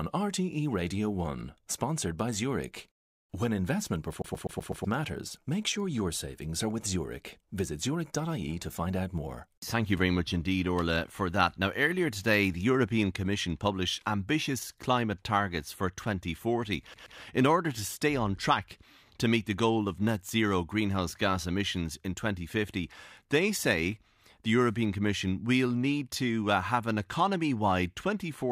on RTE Radio 1, sponsored by Zurich. When investment performance matters, make sure your savings are with Zurich. Visit zurich.ie to find out more. Thank you very much indeed, Orla, for that. Now, earlier today, the European Commission published ambitious climate targets for 2040 in order to stay on track to meet the goal of net zero greenhouse gas emissions in 2050. They say the European Commission will need to uh, have an economy wide 2040